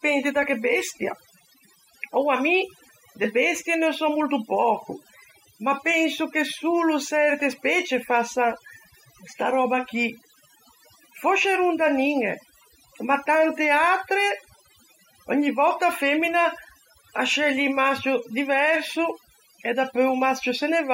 dipende da che bestia. Oua mi de bestie ne sò molto pöco, ma penso che solo çerte specie fassan sta röba chì, fòscia e rondaniñe. Ma tante atre, ògni vòtta a femina a scelie un masccio diverso, e dapeu o masccio o se ne